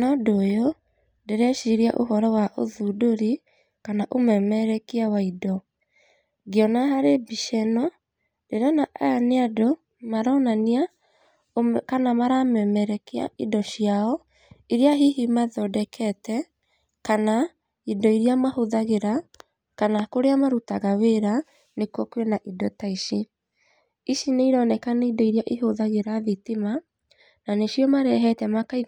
ũndũ ũyũ ndĩreciria ũhoro wa ũthundũri kana ũmemerekia wa indo, ngĩona harĩ mbica ĩno ndĩrona aya nĩ andũ maronania kana maramemerekia indo ciao iria hihi mathondekete kana indo iria mahũthagĩra kana kũrĩa marutaga wĩra nĩkũo kũĩna indo ta ici. Ici nĩ ironeka nĩ indo iria ihũthagĩra thitima na nĩcio marehete makaigĩrĩra